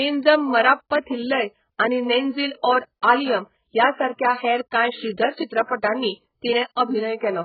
नेंजम मराप्पथिल्लय आनी नेंजिल ऑर आलयम ह्या सारक्या हेर कांय श्रीधर चित्रपटांनी तिणें अभिनय केलो.